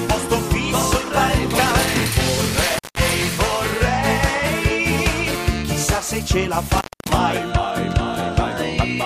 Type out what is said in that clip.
posto fisso vorrei, vorrei, vorrei, vorrei, chissà se ce la farò mai, mai, mai, mai, mai,